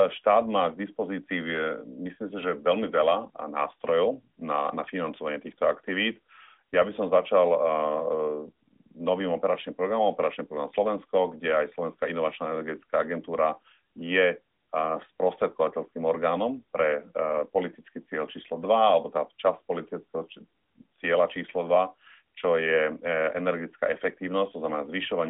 štát má k dispozícii, myslím si, že veľmi veľa nástrojov na, na financovanie týchto aktivít. Ja by som začal e, e, novým operačným programom, operačný program Slovensko, kde aj Slovenská inovačná energetická agentúra je sprostredkovateľským orgánom pre politický cieľ číslo 2, alebo tá časť politického cieľa číslo 2, čo je e, energetická efektívnosť, to znamená zvyšovanie